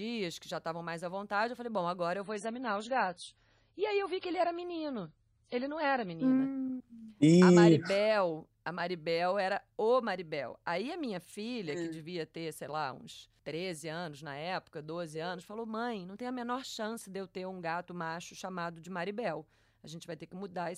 dias, que já estavam mais à vontade, eu falei: bom, agora eu vou examinar os gatos. E aí eu vi que ele era menino. Ele não era menina. Hum. A Maribel, a Maribel era o Maribel. Aí a minha filha, que hum. devia ter, sei lá, uns 13 anos na época, 12 anos, falou: "Mãe, não tem a menor chance de eu ter um gato macho chamado de Maribel. A gente vai ter que mudar